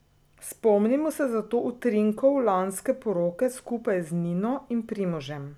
Spomnimo se zato utrinkov lanske poroke skupaj z Nino in Primožem.